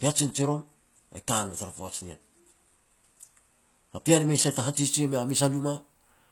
hiajirjirong e ka no tara poaj nien. A pean e mei sai ta hajiji mea mes a luma.